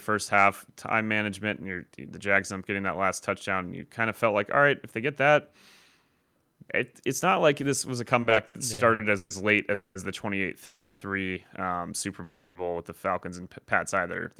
first half, time management, and your, the Jags up getting that last touchdown, you kind of felt like, all right, if they get that, it, it's not like this was a comeback that started yeah. as late as the 28-3 um, Super Bowl with the Falcons and Pats either.